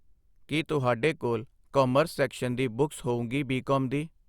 ਕੀ ਤੁਹਾਡੇ ਕੋਲ commerce section ਦੀ ਬੁੱਕਸ ਹੋਊਗੀ ਬੀ ਕਾਮ ਦੀ